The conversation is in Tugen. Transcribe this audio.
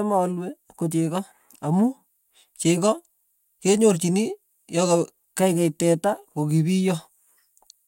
alue ko cheko amu cheko kenyorchini ya ka kaikei teta kokipiyo.